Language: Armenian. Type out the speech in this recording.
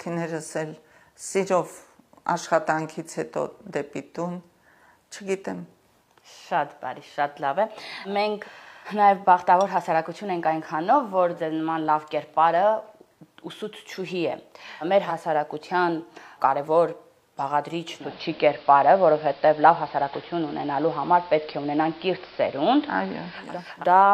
ворթիներս էլ սիրով աշխատանքից հետո դեպի տուն, չգիտեմ։ Շատ բարի, շատ լավ է։ Մենք նաև բախտավոր հասարակություն ենք այնքանով, որ ձեր նման լավ կերպարը ուսուցչուհի է։ Մեր հասարակության կարևոր բաղադրիչն է, ուսուցչի կերպարը, որովհետև լավ հասարակություն ունենալու համար պետք է ունենան կիրթ սերունդ։ Այո։ Դա